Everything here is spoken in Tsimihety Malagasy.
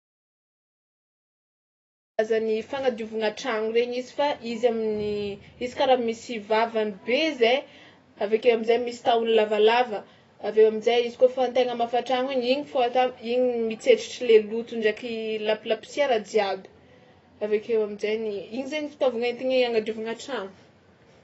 karakarazany fagnadiovagna tragno regny izy fa izy amin'ny izy karaha misy vavany be zay, avy ake am'zay misy tahony lavalava, avy eo amin-jay izy kaofa an-tegna hamafa tragno igny igny fao atao igny mitsetsitry le loto ndraiky lapolaposiera jiaby, avy akeo amin-jainy igny zainy fitaovagna entigny agnadiovagna tragno.